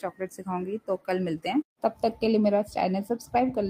chocolate सिखाऊंगी तो कल मिलते हैं तब तक के लिए मेरा चैनल सब्सक्राइब कर